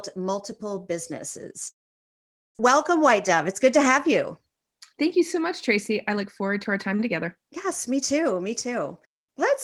multiple businesses. welcome, White Dove. It's good to have you. Thank you so much, Tracy. I look forward to our time together. Yes, me too. Me too. Let's